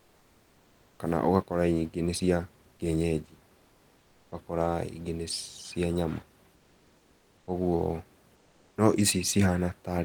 na ũgakora nyingĩ nĩ cia kĩenyenji ũgakora ingĩ nĩ cia nyama kũogũo no icĩ cihana tari